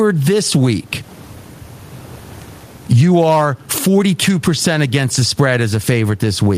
this week, you are 42% against the spread as a favorite this